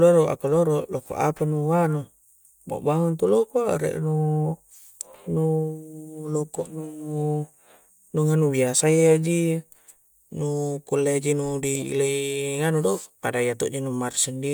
loro, ako loro loko apa nu anu bua-buangang intu loko a riek nu nu loko nu nu nganu biasayya ji nu kullea ji nu di ilei nganu do pada iya tokji nu ammari